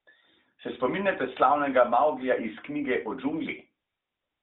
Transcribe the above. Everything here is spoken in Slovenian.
Se spominjate slavnega Mavglija iz Knjige o džungli?